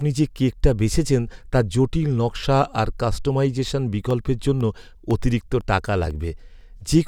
যে কেকটা বেছেছেন তার জটিল নকশা আর কাস্টমাইজেশন বিকল্পের জন্য অতিরিক্ত টাকা লাগবে। যে